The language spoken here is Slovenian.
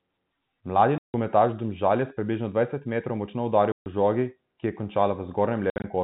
Mladi nogometaš Domžal je s približno dvajsetih metrov močno udaril po žogi, ki je končala v zgornjem levem